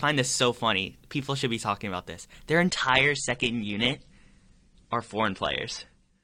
find this so funny. People should be talking about this. Their entire second unit are foreign players.